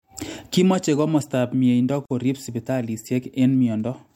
Kimache komostaab myeindo koriib sibitaliisiek eng myondo